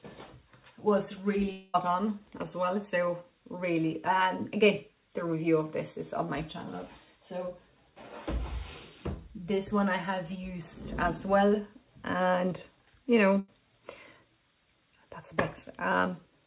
was really spot on as well so really and again the review of this is on my channel so this one I have used as well and you know that's the best um,